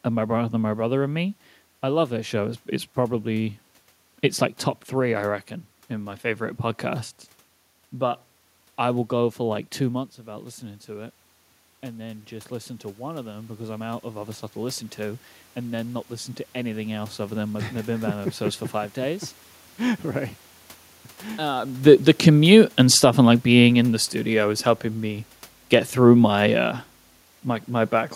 uh, my brother, my brother and me. I love that show. It's, it's probably it's like top three, I reckon, in my favorite podcasts. But I will go for like two months without listening to it, and then just listen to one of them because I'm out of other stuff to listen to, and then not listen to anything else other than my, my Bim Bam episodes for five days. Right. Uh, the the commute and stuff and like being in the studio is helping me get through my uh, my my backlog